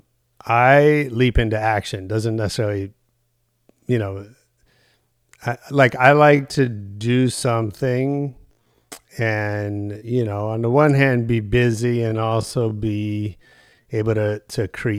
I leap into action. Doesn't necessarily, you know, I, like I like to do something, and you know, on the one hand, be busy and also be able to to